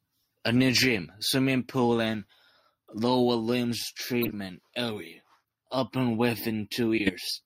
A new gym, swimming pool and lower limbs treatment area opened within two years.